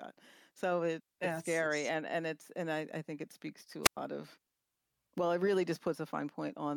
shot. So it, yes. it's scary and and it's and I, I think it speaks to lot of well, it really just puts a fine point on